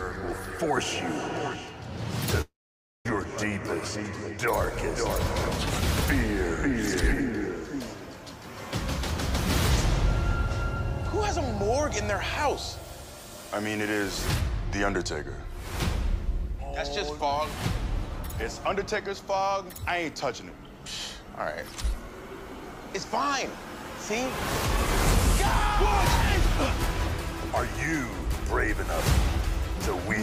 will force you to your deepest, darkest fears. Who has a morgue in their house? I mean, it is The Undertaker. That's just fog. It's Undertaker's fog. I ain't touching it. All right. It's fine. See? Are you brave enough to